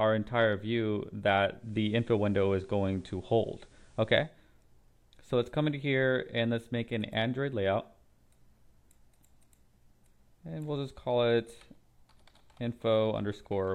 our entire view that the info window is going to hold, okay? So let's come into here and let's make an Android layout. And we'll just call it info underscore